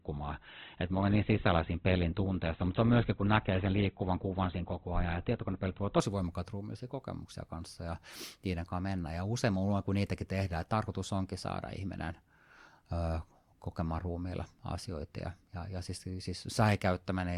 nukkumaan. Että mä olen niin sisällä siinä pelin tunteessa, mutta se on myöskin, kun näkee sen liikkuvan kuvan siinä koko ajan. Ja tietokonepelit voi tosi voimakkaat ruumiillisia kokemuksia kanssa ja niiden kanssa mennä. Ja usein mulla on, kun niitäkin tehdään, että tarkoitus onkin saada ihminen kokemaan ruumiilla asioita ja, ja, ja siis, siis säikäyttäminen